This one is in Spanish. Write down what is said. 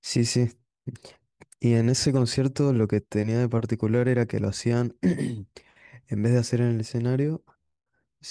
sí, sí. Y en ese concierto lo que tenía de particular era que lo hacían, en vez de hacer en el escenario, se